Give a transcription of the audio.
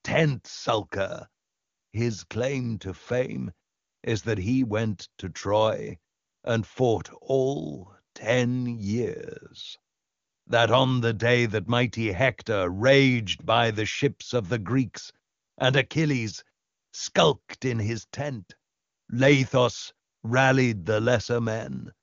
tent sulker. His claim to fame is that he went to Troy and fought all ten years. That on the day that mighty Hector raged by the ships of the Greeks, and Achilles skulked in his tent, Lathos rallied the lesser men